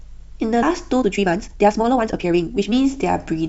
in the last two to three months there are smaller ones appearing which means they are